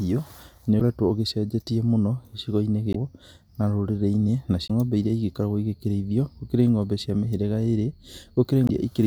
mahiũ nĩ ũgĩkoretwo ũgĩcenjetie mũno gĩcigo-inĩ na rũrĩrĩ-inĩ, nacio ng'ombe iria igĩkoragwo igĩkĩrĩithio, gũkĩrĩ ng'ombe cia mĩhĩrĩga ĩrĩ. Gũkĩrĩ iria